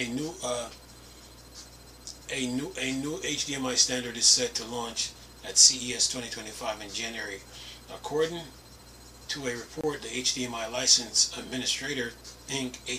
a new uh, a new a new HDMI standard is set to launch at CES 2025 in January. According to a report, the HDMI license administrator Inc.